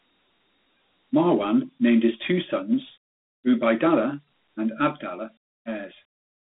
Marwan named his two sons Ubaydallah and Abdallah heirs.